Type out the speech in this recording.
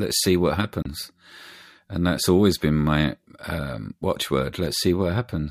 let's see what happens. And that's always been my um, watchword. Let's see what happens